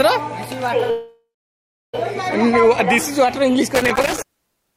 ডিসিজ water English